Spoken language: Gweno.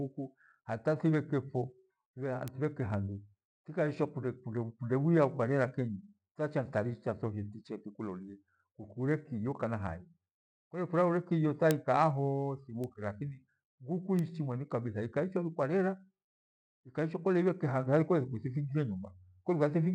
hata timeke hohosi thiakichwa kundebhiwa tacha tarichi tikulolie kuew kiho kanan haki kole kuarume kijo taikaa ho